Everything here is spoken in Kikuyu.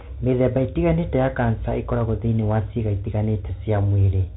Mĩthemba ĩtiganĩte ya kansa ĩkoragwo thĩinĩ wa ciĩga itiganĩte cia mwĩrĩ